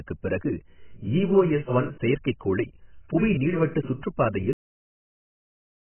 பிறகு ஈஓஎஸ்ஒன் செயற்கைக் கோளை புவி நீள்வட்ட சுற்றுப் பாதையில்